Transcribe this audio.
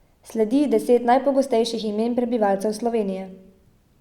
Sledi deset najpogostejših imen prebivalcev Slovenije.